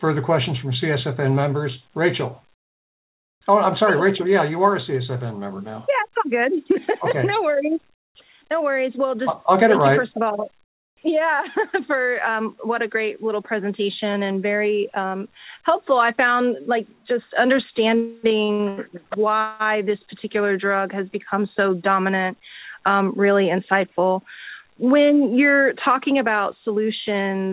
further questions from CSFN members, Rachel. Oh, I'm sorry, Rachel. Yeah, you are a CSFN member now. Yeah, it's all good. Okay. no worries. No worries. We'll just I'll get it right. first of all, yeah, for um, what a great little presentation and very um, helpful. I found like just understanding why this particular drug has become so dominant, um, really insightful when you're talking about solutions,